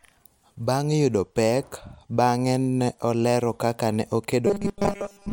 Bang� yudo pek, bang�e ne olero kaka ne okedo gi paro